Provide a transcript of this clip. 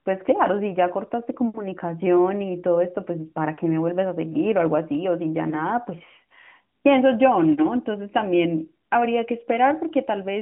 pues claro, si ya cortaste comunicación y todo esto, pues ¿para qué me vuelves a seguir o algo así? O si ya nada, pues Pienso yo, ¿no? Entonces también habría que esperar porque tal vez